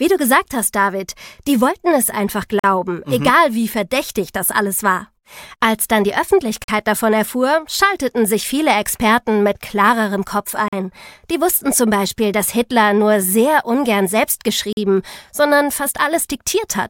Wie du gesagt hast, David, die wollten es einfach glauben, mhm. egal wie verdächtig das alles war. Als dann die Öffentlichkeit davon erfuhr, schalteten sich viele Experten mit klarerem Kopf ein. Die wussten zum Beispiel, dass Hitler nur sehr ungern selbst geschrieben, sondern fast alles diktiert